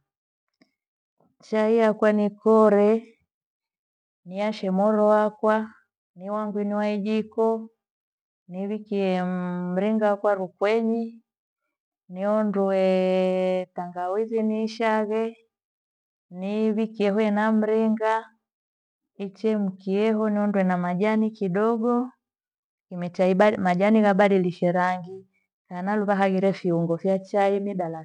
Chai yakwa nikore niwashe moro wakwa. Niwandu mwaijiko, nivikie mringa kwarukenyi nihonduee tangawizi niiishaghe niviwekie hena mringa ichekiho nihondwe na majani kidogo. Kumechaibai majani yabadilishwe rangi na nalugha hagire viungo vya chai